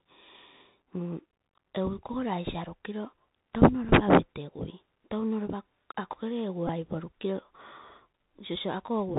Egu ikogo rice arukiro touno ropa petegui, touno ropa akogere oguai porukiro akoo